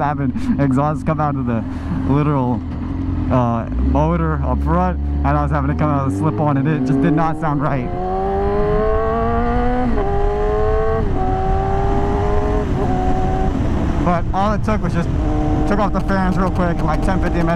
having exhaust come out of the literal uh, motor up front and I was having to come out of slip on and it just did not sound right. But all it took was just took off the fans real quick in like 10, 15